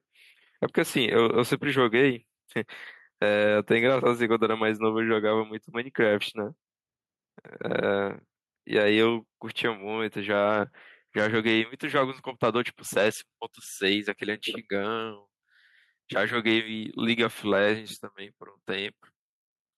É porque, assim, eu, eu sempre joguei, é, até engraçado, assim, quando eu era mais novo eu jogava muito Minecraft, né? É, E aí eu curtia muito, já, já joguei muitos jogos no computador, tipo CS 1.6, aquele antigão, já joguei League of Legends também por um tempo,